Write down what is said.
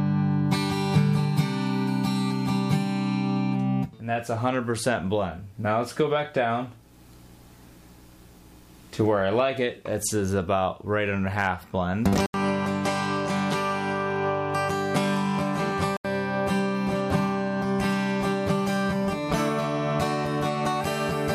and that's 100% blend. Now let's go back down to where I like it. This is about right under half blend.